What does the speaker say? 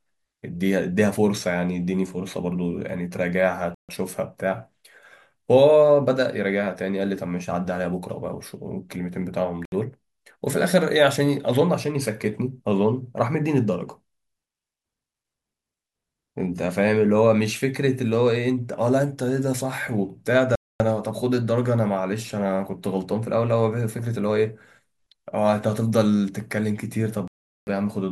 اديها اديها فرصة يعني اديني فرصة برضو يعني تراجعها تشوفها بتاع هو بدأ يراجعها تاني قال لي طب مش هعدي عليها بكرة بقى والش- والكلمتين بتاعهم دول وفي الآخر إيه عشان أظن عشان يسكتني أظن راح مديني الدرجة أنت فاهم اللي هو مش فكرة اللي هو إيه أنت أه لا أنت إيه ده صح وبتاع ده أنا طب خد الدرجة أنا معلش أنا كنت غلطان في الأول هو فكرة اللي هو إيه أه أنت هتفضل تتكلم كتير طب يا عم خد